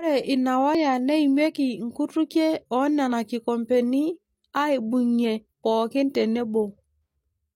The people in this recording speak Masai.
Ore ina waya neimieki nkutukie enena kikombeni aaibung'ie pookin tenebo.